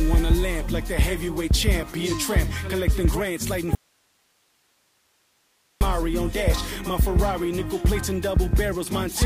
on a lamp like the heavyweight champion tramp. Collecting grants, lighting calamari on dash. My Ferrari, nickel plates and double barrels.